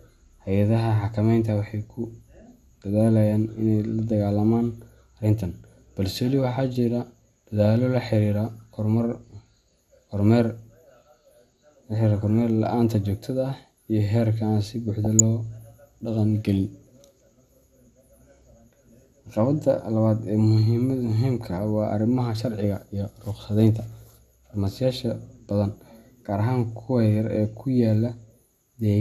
hay’adaha xakamaynta , waxay ku dadaalayaan inay la dagaallamaan arrintan, balse weli waxaa jira daldaloolo la xiriira kormeer la’aanta joogtada ah iyo xeerarka aan si buuxda loo dhaqan gelin. Caqabadda labaad ee muhiimka ah waa arrimaha sharciga iyo rukhsadaynta. Farmashiyeyaasha badan, gaar ahaan kuwa yaryar ee ku yaalla